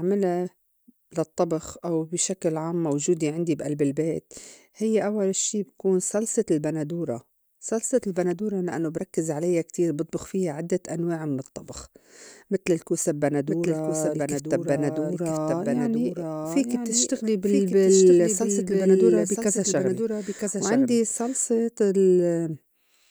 بستعملا للطّبخ أو بي شكل عام موجودة عندي بألب البيت: هيّ أوّل شي تكون صلصة البندورة صلصة البندورة لإنّو بركّز عليّا كتير بطبخ فيّا عدّة أنواع من الطّبخ متل الكوسا بّندورة، الكِفتة بّندورة، يعني فيكي تشتغلي بال- بال صلصة البندورة بي كذا شغلة. وعندي صلصة ال-